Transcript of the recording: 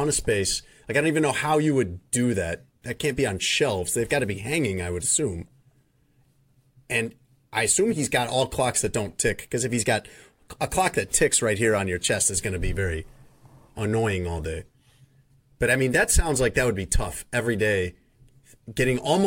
of space. Like I don't even know how you would do that that can't be on shelves. They've got to be hanging, I would assume. And I assume he's got all clocks that don't tick because if he's got a clock that ticks right here on your chest is going to be very annoying all day. But I mean, that sounds like that would be tough every day, getting almost